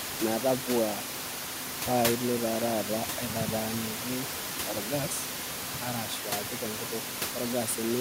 metapuaa paa ilo taa taata aitataaniki orgas arshu apik enkutuk orgas ene